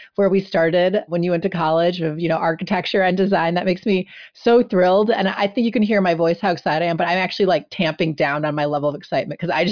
where we started when you went to college of, you know, architecture and design. That makes me so thrilled. And I think you can hear my voice how excited I am, but I'm actually like tamping down on my level of excitement because I